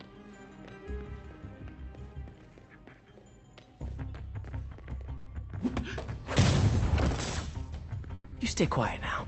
Stay quiet now.